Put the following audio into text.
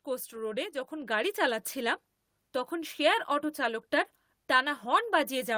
coast রোডে যখন গাড়ি চালাচ্ছিলাম তখন শেয়ার অটো চালকটার টানা হর্ন বাজিয়ে